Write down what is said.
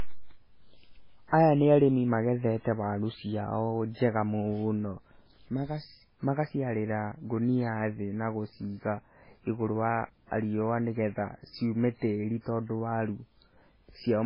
Aya nĩ arĩmi magethete waru ciao njega mũno, magaciarĩra ngũnia thĩ na gũciga igũrũ wa riũa nĩ getha ciume tĩri tondũ waru ciao